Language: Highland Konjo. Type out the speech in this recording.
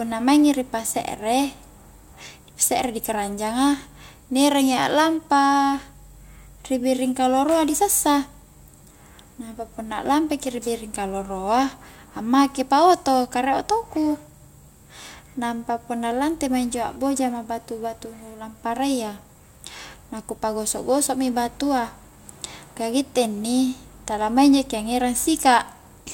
punna maingi di pakse're, di paksere i di keranjanga di erangi aklampa ri biring kaloroa disassa nampa punna aklampaki ribiring kaloroa, ammake pa oto ka riek oto ku nampa punna lantema injo akboja ma batu-batu nu lamparayya na ku pa'gosok-gosok mi batua ka gitte inni tala maing jaki angerang sika'